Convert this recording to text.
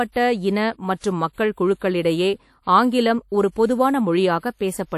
இன மற்றும் மக்கள் குழுக்களிடையே ஆங்கிலம் ஒரு பொதுவான மொழியாகப்